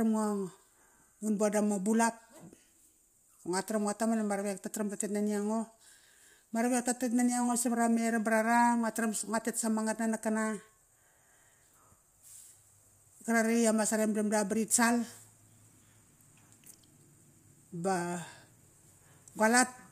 ngun bon dama bulap. Ngua taram ngua taram dama ravek ratet nani ango. Ma ravek ratet nani ango savat ama eram barara, ngua taram ngua tet sama ngatnanakana qarare i ama sare damda barit sal. Ba gualat